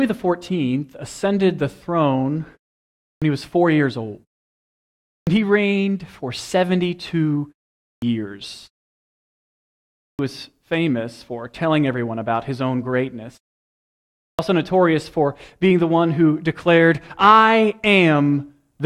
XIV ascended the throne when he was four years old, and he reigned for 72 years. He was famous for telling everyone about his own greatness. He's also notorious for being the one who declared, I am the